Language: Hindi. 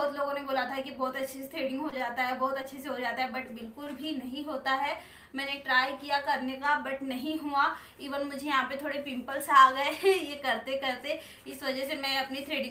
बहुत लोगों ने बोला था कि बहुत अच्छे से थ्रेडिंग हो जाता है बहुत अच्छे से हो जाता है बट बिल्कुल भी नहीं होता है मैंने ट्राई किया करने का बट नहीं हुआ इवन मुझे यहाँ पे थोड़े पिंपल्स आ गए ये करते करते इस वजह से मैं अपनी थ्रेडिंग